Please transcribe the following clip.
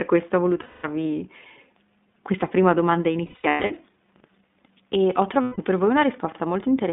questo ho voluto farvi questa prima domanda iniziale e ho trovato per voi una risposta molto